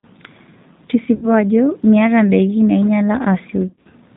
Tesipu ajo miayata ndaiki nainyala asioki.